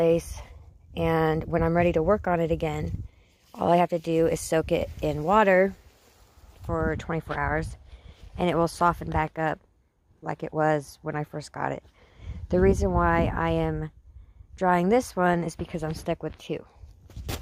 place. And when I'm ready to work on it again, all I have to do is soak it in water for 24 hours. And it will soften back up like it was when I first got it. The reason why I am drawing this one is because I'm stuck with two.